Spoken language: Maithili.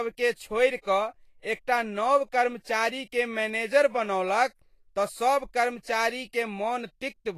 छोड़ि कऽ एकटा नव कर्मचारीकेँ मैनेजर बनौलक तऽ सभ कर्मचारीकेँ मन तिक्त